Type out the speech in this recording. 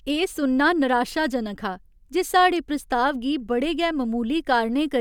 एह् सुनना निराशाजनक हा जे साढ़े प्रस्ताव गी बड़े गै ममूली कारणें